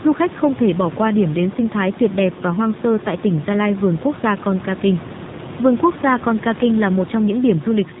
du khách không thể bỏ qua điểm đến sinh thái tuyệt đẹp và hoang sơ tại tỉnh Gia Lai Vườn Quốc gia Con Ca Kinh. Vườn Quốc gia Con Ca Kinh là một trong những điểm du lịch sinh